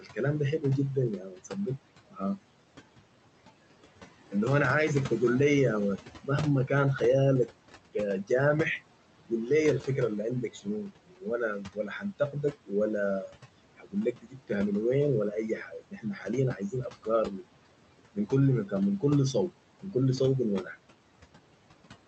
الكلام ده حلو جدا يا مان صدق ها اللي هو انا عايزك تقول لي يا مان مهما كان خيالك آه، جامح قول لي الفكرة اللي عندك شنو وانا ولا حنتقدك ولا هقول لك دي جبتها من وين ولا اي حاجة نحن حاليا عايزين افكار من كل مكان من كل صوب من كل صوب ونحو